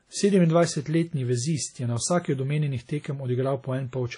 Sedemindvajsetletni vezist je na vsaki od omenjenih tekem odigral po en